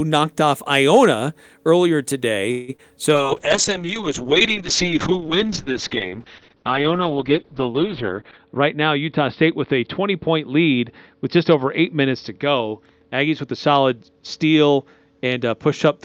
knocked off Iona earlier today. So SMU is waiting to see who wins this game. Iona will get the loser. Right now, Utah State with a 20 point lead with just over eight minutes to go. Aggies with a solid steal and uh, up the